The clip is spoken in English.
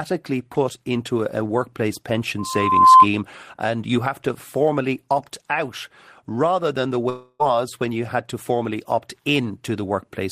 put into a, a workplace pension saving scheme, and you have to formally opt out rather than the way was when you had to formally opt in to the workplace